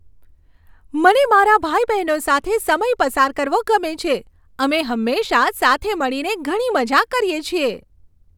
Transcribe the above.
મને મારા ભાઈ બહેનો સાથે સમય પસાર કરવો ગમે છે. અમે હંમેશા સાથે મળીને ઘણી મજા કરીએ છીએ.